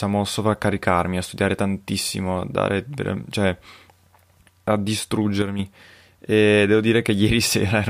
diciamo, sovraccaricarmi, a studiare tantissimo, a dare, cioè, a distruggermi e devo dire che ieri sera ero